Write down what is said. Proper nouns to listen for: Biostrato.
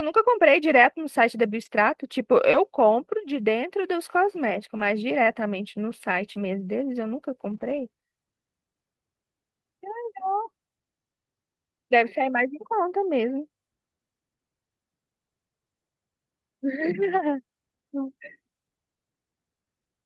Eu nunca comprei direto no site da Biostrato. Tipo, eu compro de dentro dos cosméticos, mas diretamente no site mesmo deles, eu nunca comprei. Deve sair mais em conta mesmo.